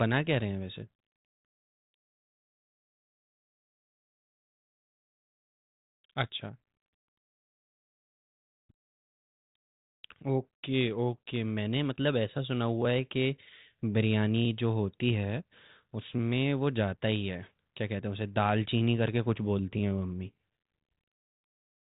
बना क्या रहे हैं वैसे? अच्छा। Okay, okay. मैंने मतलब ऐसा सुना हुआ है कि बिरयानी जो होती है, उसमें वो जाता ही है, क्या कहते हैं उसे, दालचीनी करके कुछ बोलती हैं मम्मी।